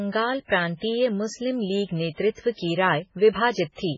बंगाल प्रांतीय Muslim League नेतृत्व की राय विभाजित थी।